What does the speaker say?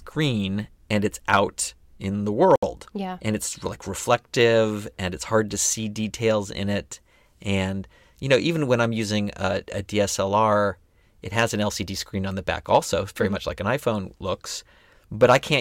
screen and it's out in the world. Yeah. And it's like reflective and it's hard to see details in it. And, you know, even when I'm using a, a DSLR, it has an LCD screen on the back also, very mm-hmm. much like an iPhone looks but I can't